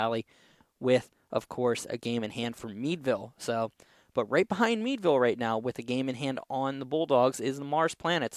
Valley, with of course a game in hand for Meadville. So, but right behind Meadville right now with a game in hand on the Bulldogs is the Mars Planets